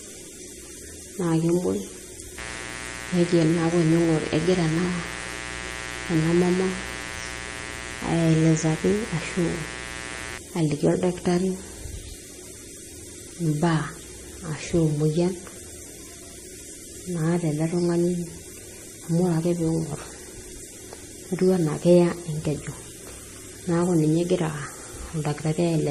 naa kemuoi nejia neku ening'orr egira ena, ena mama aelezaki ashu aliki oldakitari imbaa ashu emoyian naata ele tung'ani amu ore ping'orr etiu anaa keya enkeju naku ninye egira oldakitari